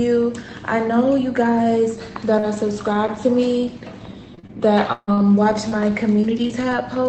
review. I know you guys that are subscribed to me that um, watch my community tab post.